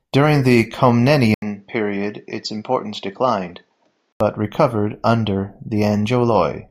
During the Komnenian period, its importance declined, but recovered under the Angeloi.